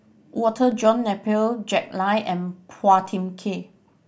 Walter John Napier Jack Lai and Phua Thin Kiay